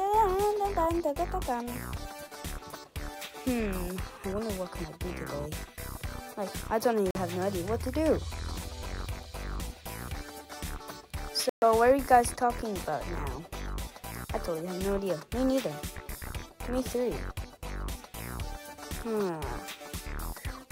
Hmm, I wonder what can I do today. Like, I don't even have no idea what to do. So, what are you guys talking about now? I totally have no idea. Me neither. Me three. Hmm.